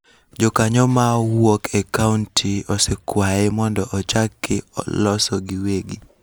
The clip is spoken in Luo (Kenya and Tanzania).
Jokanyo ma wuok e kaonti osekwaye mondo ochaki loso giwegi,